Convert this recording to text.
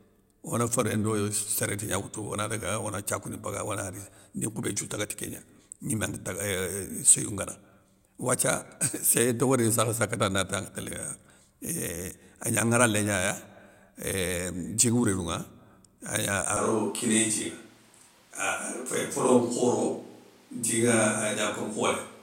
ona féré ndo sérétti gna woutou ona daga ona thiakou ki mpaga ona ri ni nkhoubé nthiou taga ti kégna, gnimande taga éuuhhh, séyou ngana. Wathia ééuhh séyé nta wori sakh sakati na tanŋa télé éuuhhh agna ŋaralé gnaya, éuuuh dji nŋ a wourédou ŋa agna aro kinéy djin ŋa, a féy folo nkhoro. djinŋa agna kom kholé,